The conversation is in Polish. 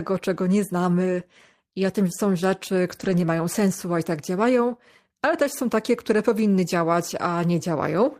tego, czego nie znamy i o tym, że są rzeczy, które nie mają sensu, a i tak działają, ale też są takie, które powinny działać, a nie działają.